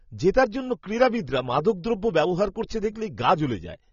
জেতার জন্য ক্রীড়াবিদরা মাদকদ্রব্য ব্যবহার করছে দেখলেই গা জ্বলে যায়।